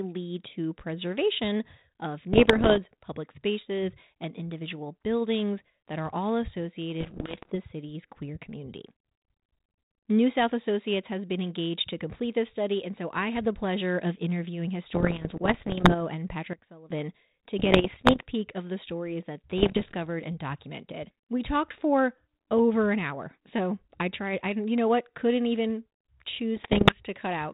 lead to preservation of neighborhoods, public spaces, and individual buildings that are all associated with the city's queer community. New South Associates has been engaged to complete this study, and so I had the pleasure of interviewing historians Wes Nemo and Patrick Sullivan to get a sneak peek of the stories that they've discovered and documented. We talked for over an hour, so I tried. I you know what couldn't even choose things to cut out